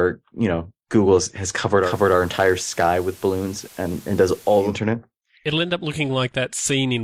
where you know Google has covered our entire sky with balloons and and does all of the internet? It'll end up looking like that scene in